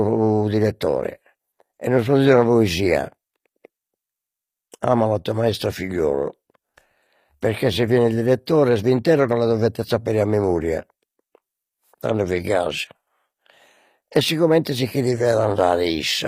su direttore e nos ponzeit una poesia: ama la tua maestra figliolo perché se viene il direttore vi interroga e la dovete sapere a memoria e si comente sicche deviat andare issa